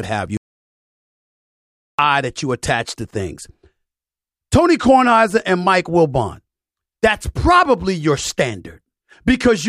have you, eye that you attach to things. Tony Kornheiser and Mike Wilbon, that's probably your standard because you